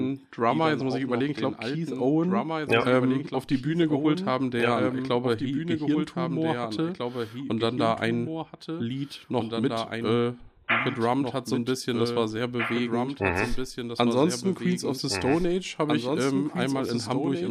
die dann auch noch den alten Drummer, jetzt muss ich überlegen, ich glaube Keith Owen, ja. ähm, auf die Bühne geholt haben, der, einen, ich glaube, Gehirntumor hatte und dann da ein Lied noch mit äh, gedrummt hat, so ein bisschen. Das war sehr bewegend. Mhm. Ansonsten Queens of the Stone